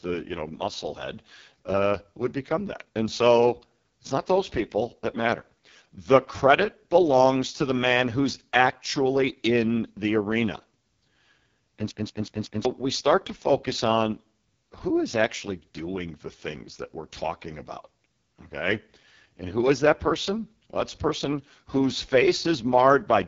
a you know musclehead, uh, would become that. And so it's not those people that matter. The credit belongs to the man who's actually in the arena. And we start to focus on who is actually doing the things that we're talking about. Okay. And who is that person? Well, that's a person whose face is marred by